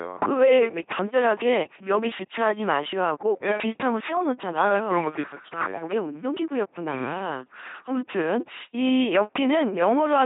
그왜 담벼락에 음. 여기 주차하지 마시오하고 그 예. 비슷한 거 세워놓잖아요. 아, 그런 것도 있었죠. 아, 그게 예. 운동기구였구나. 음. 아무튼 이 역기는 영어로